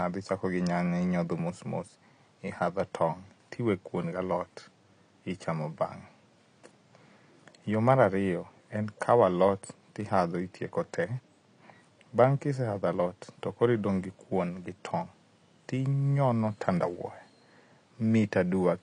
ihadhi ichako gi nyanya, inyodho mos mos ihadho tong tiwe Kwon gi alot ichamo bang'e, yo mar ariyo en kaw alot tihadho itieko tee, bang kisehadho alot to Koro idong gi Kwon gi tong tinyono tandawuoya mit adua